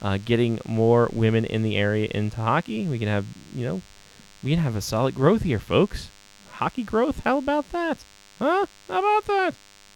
uh, getting more women in the area into hockey. We can have, you know, we can have a solid growth here, folks. Hockey growth? How about that? Huh? How about that?